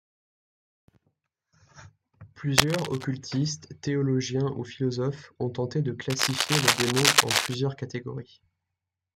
Plusieurs occultiste, théologiens ou philosophes ont tenté de classifier les démons en plusieurs catégories.